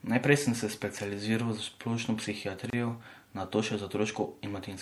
Najprej sem se specializiral za splošno psihiatrijo, nato še za otroško in mladinsko.